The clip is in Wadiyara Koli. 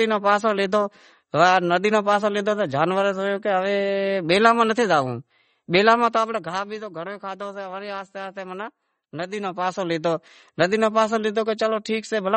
ماہ پاسو ڈیتو ڈیتو جانوراں ناں زوئینتیں کہ ہوے بیلاں ماہ نتھے زاواں، بیلاں ماں گاہ باہ گھنڑو ئے کھادہو وڑے ندیےرو پاسو لیتو وچارو کہے ٹھیک سئے بیلی